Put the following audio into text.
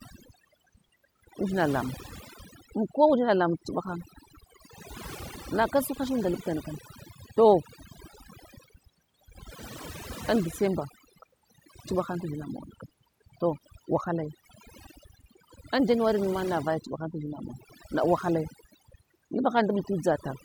udzina lamung, umkuwa udzina lamung chuɓa han, na kasuk hashunda laptana kana, to an december, ka chibahan tudzina mawana kana, to wahalaya, an january nanma navaya chuɓahan tudzinamau na wahalaya lublahan da ɓul tudzatan,